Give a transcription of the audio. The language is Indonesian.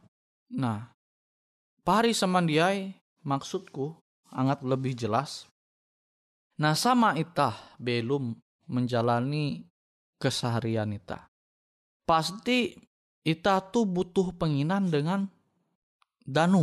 Nah, pari semandiai maksudku angat lebih jelas. Nah sama itah belum menjalani keseharian itah. Pasti ita tuh butuh penginan dengan danum